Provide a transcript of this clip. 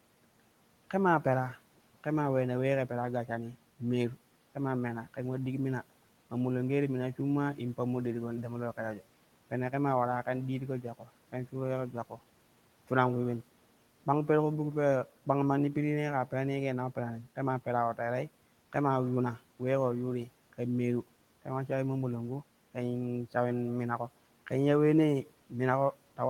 ke maa pera ƙe maa uleena ulee ƙe perai gashshanii, meeru ke maa meena ƙen ma dik mina, ma molonko ye ti minai shun maa in pammo dariko in ɗemlo po kiraju pene maa ulare ken diiriko julalko ken shuur uleeko jiualke, shuran kulii ulen, kpang per ku buk peewe, kpang manni pirinne ka pirani ye ke nau peranim ƙe maa pera po teerei ƙe maa yuuna ulee ke po yuurui ken meeru keu ula shawin mamolonko ƙen shawin minako, ken ya uleenee minako ta